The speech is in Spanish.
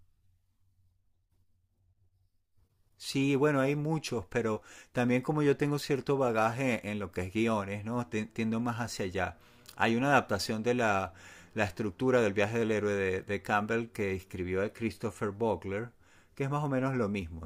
Sí, bueno, hay muchos, pero también como yo tengo cierto bagaje en lo que es guiones, ¿no? Te- Tiendo más hacia allá. Hay una adaptación de la, la estructura del viaje del héroe de, de Campbell que escribió de Christopher Bogler, que es más o menos lo mismo,